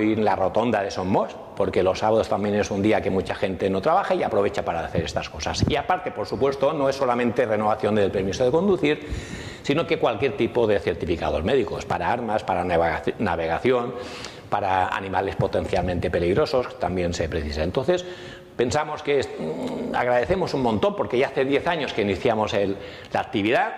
y en la rotonda de Somos porque los sábados también es un día que mucha gente no trabaja y aprovecha para hacer estas cosas. Y aparte, por supuesto, no es solamente renovación del permiso de conducir, sino que cualquier tipo de certificados médicos, para armas, para navegación, para animales potencialmente peligrosos, también se precisa. Entonces, pensamos que mm, agradecemos un montón porque ya hace 10 años que iniciamos la actividad